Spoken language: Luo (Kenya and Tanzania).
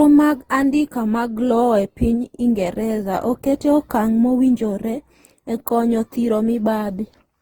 mag andika mag lowoe piny ingereza oket e okang' mowinjore e konyo thiro mibadhi